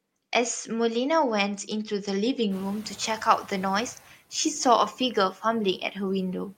as Molina went into the living room to check out the noise she saw a figure fumbling at her window